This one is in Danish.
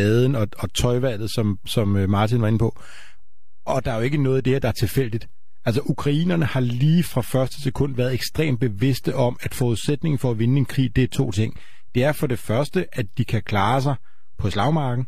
gaden og, og tøjvalget, som, som øh, Martin var inde på. Og der er jo ikke noget af det her, der er tilfældigt. Altså, ukrainerne har lige fra første sekund været ekstremt bevidste om, at forudsætningen for at vinde en krig, det er to ting. Det er for det første, at de kan klare sig på slagmarken,